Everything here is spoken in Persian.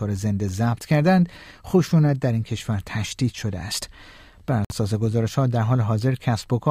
طور زنده ضبط کردند خشونت در این کشور تشدید شده است بر اساس گزارش ها در حال حاضر کسب و